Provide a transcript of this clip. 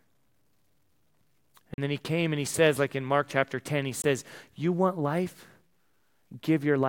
And then he came and he says, like in Mark chapter 10, he says, You want life? Give your